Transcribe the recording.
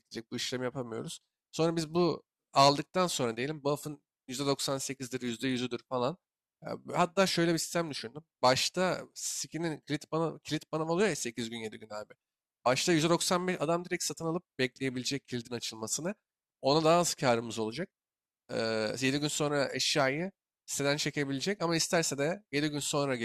Diyecek bu işlemi yapamıyoruz. Sonra biz bu aldıktan sonra diyelim buff'ın %98'dir, %100'üdür falan. Ya, Hatta şöyle bir sistem düşündüm. Başta Siki'nin kilit bana, kilit bana oluyor ya 8 gün 7 gün abi. Başta 195 adam direkt satın alıp bekleyebilecek kilidin açılmasını. Ona daha az karımız olacak. Ee, 7 gün sonra eşyayı siteden çekebilecek ama isterse de 7 gün sonra